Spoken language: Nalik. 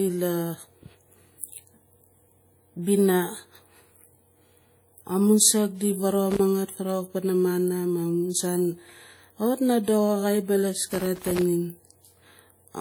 kain la bina amu nsaak di vara mangaat varaawak pana money maa amun saan xawit na doxo xa baalas kere taanin.